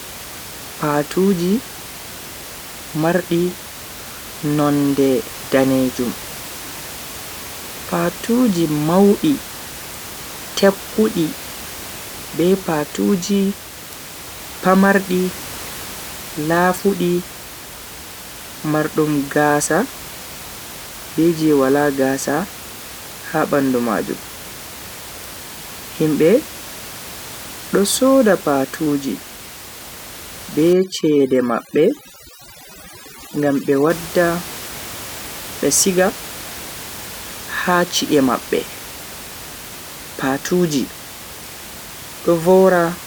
patuuji mardi nonde danejum. Patuuji maudi tekkudi be patuuji pamardi laafudi mardum gaasa be je wala gaasa ha bandu majum. Himbe do soda patuuji be cede mabbe ngam be wadda be siga ha chi'e mabbe. Patuuji do vowra